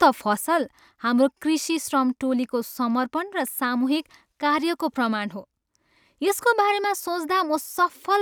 फसल हाम्रो कृषि श्रम टोलीको समर्पण र सामूहिक कार्यको प्रमाण हो। यसको बारेमा सोच्दा म सफल